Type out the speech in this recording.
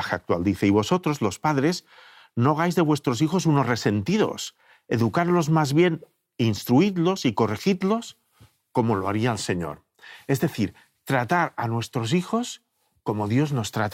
actual, dice, y vosotros los padres no hagáis de vuestros hijos unos resentidos, educarlos más bien, instruidlos y corregidlos como lo haría el Señor. Es decir, tratar a nuestros hijos como Dios nos trata